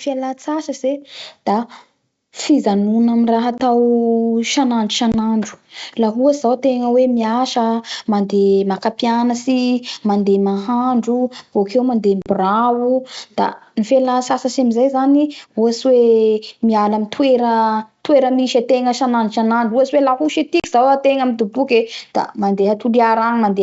fialatsasatsy da fijanona amy raha atao sanandro sanandro la ohatsy zao ategna hoe miasa mandeha maka pianatsy maneha mahandro bokeo mandeeha birao da ny felatsasatsy amy zany hoe miala amy toera toera misy ategna sanandro sanandro ohatsy hoe la ihosy aty zao tegna mitoboky e da mandeh toliara agny mandeha